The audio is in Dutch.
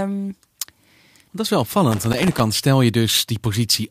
Um, dat is wel opvallend. Aan de ene kant stel je dus die positie